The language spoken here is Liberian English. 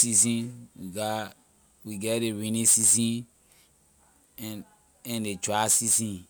season we got we get ley raining season and and ley dry season.